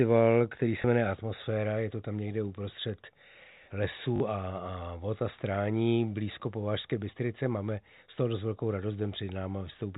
festival, který se jmenuje Atmosféra, je to tam někde uprostřed lesů a, a vod a strání blízko Povážské Bystrice. Máme z toho dost velkou radost, den před náma vystoupí